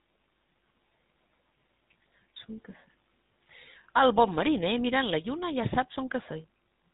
El bon mariner, mirant la lluna ja sap son quefer.